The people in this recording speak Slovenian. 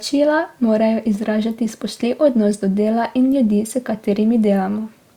Oblačila morajo izražati spoštljiv odnos do dela in ljudi, s katerimi delamo.